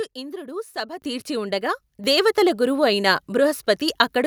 ఇంద్రుడు సభ తీర్చి ఉండగా దేవతల గురువు అయిన బృహస్పతి అక్కడకు